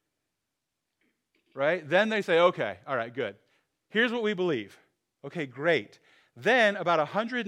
right? Then they say, okay, all right, good. Here's what we believe. Okay, great. Then about 100